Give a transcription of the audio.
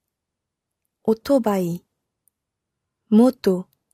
Autobaille Moto